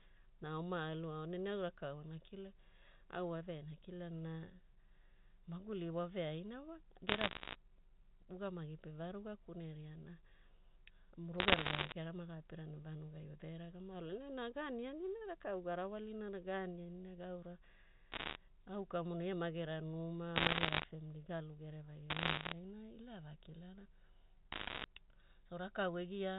na oma aluaona ne au rakau ana kila. Au waveaina akilana na maguli voveaina wa gera ugamagi peva kuneria rugaruga rekea ma gapirana vanugai veaira gamagulina veaina ne ga anianina rakau garawalina gaanianina gaura, au kamuna ia magera numa magera famili galu gerevagina ira voveaina ila avakilarana. So rakau egia